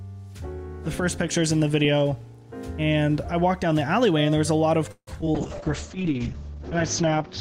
the first pictures in the video. And I walked down the alleyway and there was a lot of cool graffiti. And I snapped